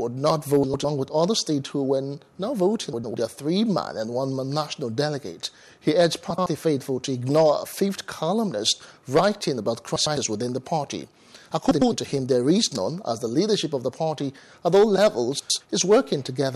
would not vote along with other states who were now voting with their three-man and one-man national delegates. He urged party faithful to ignore a fifth columnist writing about crisis within the party. According to him, there is none, as the leadership of the party at all levels is working together